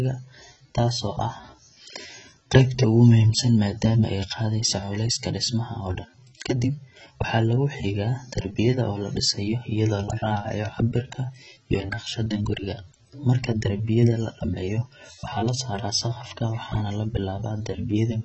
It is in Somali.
taasoo ah qaybta ugu muhiimsan maadaama ay qaadaysa culayska dhismaha oo dhan. Kadib waxaa lagu xigaa darbiyada oo la dhisayo iyadoo la raacayo cabbirka iyo naqshadda guriga. Marka darbiyada la dhammeeyo waxaa la saaraa saqafka waxaana la bilaabaa darbiyada